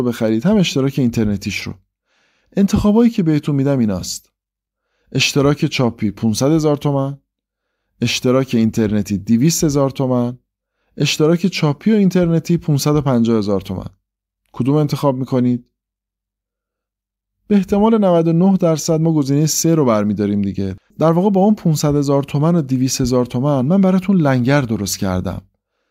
بخرید هم اشتراک اینترنتیش رو انتخابایی که بهتون میدم ایناست اشتراک چاپی 500 هزار تومن اشتراک اینترنتی 200 هزار تومن اشتراک چاپی و اینترنتی 550 هزار تومن کدوم انتخاب میکنید؟ به احتمال 99 درصد ما گزینه 3 رو برمیداریم دیگه در واقع با اون 500 هزار تومن و 200 هزار تومن من براتون لنگر درست کردم